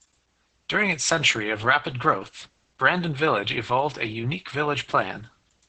During its century of rapid growth, Brandon Village evolved a unique village plan.